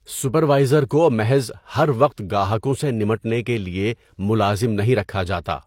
Supervisor کو محض ہر وقت گاہکوں سے نمٹنے کے لیے ملازم نہیں رکھا جاتا۔